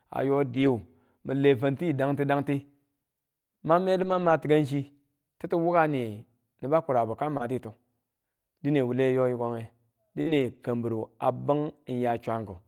a yo diu n le fantiyu dangti dangti, ma medu man ma tikangchi titi wukani nibu kurabu ka maditu dine wule yo yikong dine kambiru a bung, n ya changu